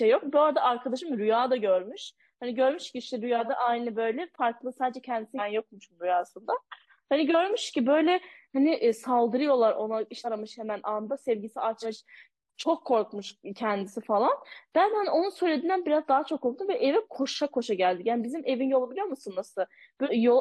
şey yok. Bu arada arkadaşım rüya da görmüş. Hani görmüş ki işte rüyada aynı böyle farklı sadece kendisini Ben yokmuşum rüyasında. Hani görmüş ki böyle hani e, saldırıyorlar ona. işte aramış hemen anda. Sevgisi açmamış. Çok korkmuş kendisi falan. Ben hani onun söylediğinden biraz daha çok korktum ve eve koşa koşa geldik. Yani bizim evin yolu biliyor musun nasıl? yol